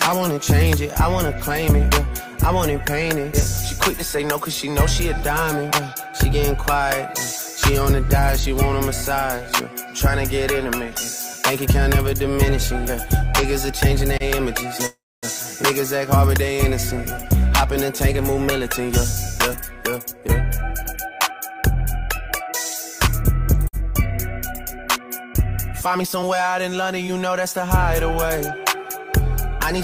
I wanna change it, I wanna claim it, yeah I want it painted, yeah She quick to say no cause she know she a diamond, yeah She getting quiet, yeah she on the diet, she want a massage. Yeah. Trying to get in the Bank account never diminishing. Yeah. Niggas are changing their images. Yeah. Niggas act hard, but they innocent. Yeah. Hop in the tank and move militant. Yeah, yeah, yeah, yeah. Find me somewhere out in London, you know that's the hideaway. I need